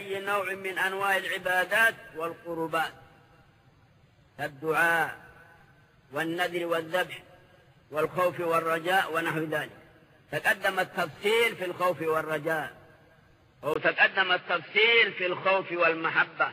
نوع من أنواع العبادات والقربات كالدعاء والنذر والذبح والخوف والرجاء ونحو ذلك تقدم التفصيل في الخوف والرجاء أو تقدم التفصيل في الخوف والمحبة